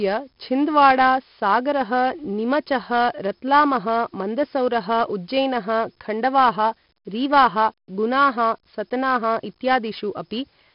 छिन्दवाड़ा, सागरः, नीमचः, रतलामः, मन्दसौरः, उज्जैनः, खण्डवाः, रीवाः, गुनाः, सतनाः इत्यादिषु अपि